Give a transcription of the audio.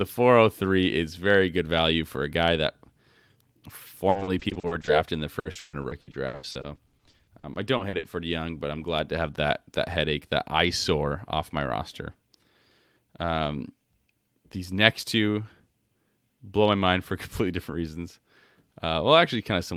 the 403 is very good value for a guy that formerly people were drafting the first round of rookie draft. So um, I don't hate it for DeYoung, but I'm glad to have that that headache, that eyesore off my roster. Um, these next two blow my mind for completely different reasons. Uh, well, actually, kind of similar